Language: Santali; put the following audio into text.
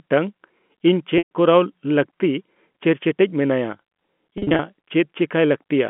ᱢᱤᱫᱴᱟᱝ ᱾ ᱤᱧ ᱪᱮᱫ ᱠᱚᱨᱟᱣ ᱞᱟᱹᱠᱛᱤᱪᱮᱨᱪᱮᱴᱮᱡ ᱢᱮᱱᱟᱭᱟ ᱾ ᱤᱧᱟᱜ ᱪᱮᱫ ᱪᱮᱠᱟᱭ ᱞᱟᱹᱜᱛᱤᱭᱟ